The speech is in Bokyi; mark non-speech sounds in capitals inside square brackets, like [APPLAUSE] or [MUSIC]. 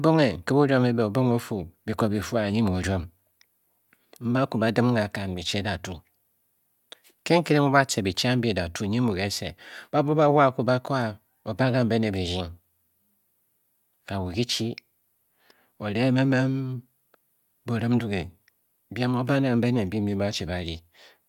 dibonghe ke burwam ebe, obonghe o-fuu biko bi fii a nyi mu o-rwom mbe akwu ba-dim ke akan bichi ambi eda nyi mu kese ba bua ba wa a kwu ba-koo ai o-ba kambe ne birdying kawu kichi o-re [HESITATION] boo rim nduge biem o ba ga mbe ne mbi m-byi mbe ba chi ba rdyi